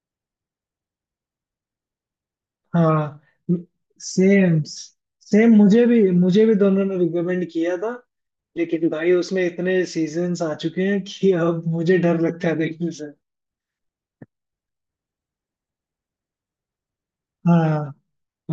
हाँ same same मुझे भी मुझे भी दोनों ने रिकमेंड किया था लेकिन भाई उसमें इतने सीजन्स आ चुके हैं कि अब मुझे डर लगता है देखने से हाँ